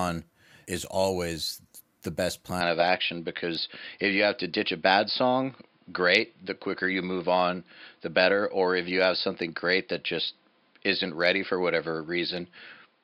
on is always the best plan of action because if you have to ditch a bad song, great. The quicker you move on, the better. Or if you have something great that just isn't ready for whatever reason,